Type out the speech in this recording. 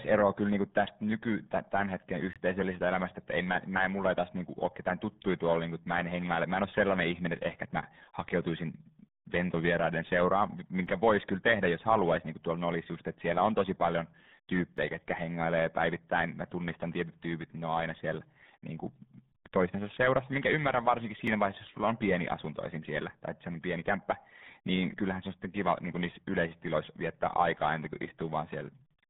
eroa kyllä niinku tästä nyky, tämän hetken yhteisöllisestä elämästä, että ei, mä, mä en, mulla ei taas niinku ole ketään tuttuja tuolla, niinku, että mä en hengaile, mä en ole sellainen ihminen, että ehkä, että mä hakeutuisin ventovieraiden seuraan, minkä voisi kyllä tehdä, jos haluaisi, niin kuin tuolla olisi just, että siellä on tosi paljon tyyppejä, ketkä hengailee päivittäin. Mä tunnistan tietyt tyypit, ne on aina siellä niin kuin toistensa seurassa, minkä ymmärrän varsinkin siinä vaiheessa, jos sulla on pieni asunto esim. siellä, tai se on pieni kämppä, niin kyllähän se on sitten kiva niin kuin niissä yleisissä tiloissa viettää aikaa ennen kuin istuu vaan siellä